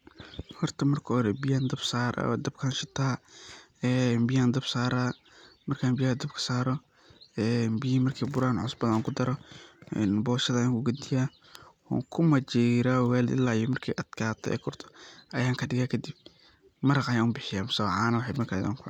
Horta marka hore biyaan dabka saraa , biyaha markey buran maraq ayan u bixiyaa oo ku majiraa ila ay kaadkadan aya kadiga kadib. Maraq iyo cano wixi kucuni rabo kadib ayan